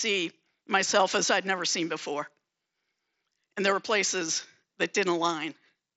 see myself as I'd never seen before. And there were places that didn't align